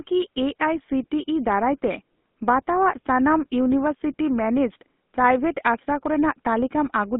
ᱠᱤ A I C T E ᱫᱟᱨᱟᱭᱛᱮ ᱵᱟᱛᱟᱣᱟᱜ ᱥᱟᱱᱟᱢ ᱤᱭᱩᱱᱤᱣᱮᱨᱥᱤᱴᱤ ᱢᱮᱱᱮᱡᱰᱼᱯᱨᱟᱭᱣᱮᱴ ᱟᱥᱲᱟ ᱠᱚᱨᱮᱱᱟᱜ ᱛᱟᱞᱤᱠᱟᱢ ᱟᱹᱜᱩ